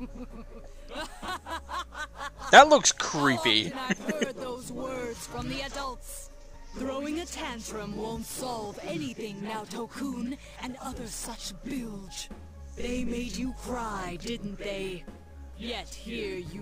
that looks creepy. I've heard those words from the adults. Throwing a tantrum won't solve anything, Now, Tokun and other such bilge. They made you cry, didn't they? Yet here you